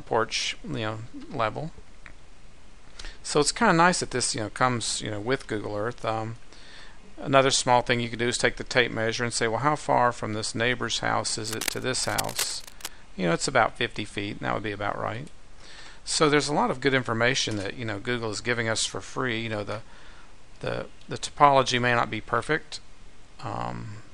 porch you know level so it's kind of nice that this you know comes you know with Google Earth um, Another small thing you could do is take the tape measure and say, well, how far from this neighbor's house is it to this house? You know, it's about 50 feet, and that would be about right. So there's a lot of good information that, you know, Google is giving us for free. You know, the, the, the topology may not be perfect, um,